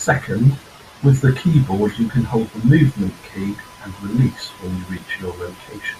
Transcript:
Second, with a keyboard you can hold a movement key and release when you reach your location.